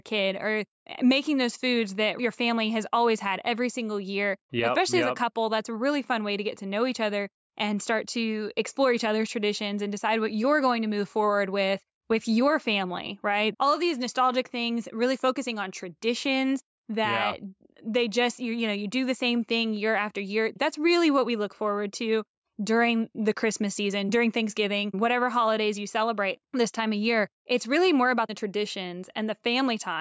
kid or eh, making those foods that your family has always had every single year, yep, especially yep. as a couple. That's a really fun way to get to know each other and start to explore each other's traditions and decide what you're going to move forward with with your family, right? All of these nostalgic things, really focusing on traditions that yeah. they just you you know, you do the same thing year after year. That's really what we look forward to during the Christmas season, during Thanksgiving, whatever holidays you celebrate this time of year. It's really more about the traditions and the family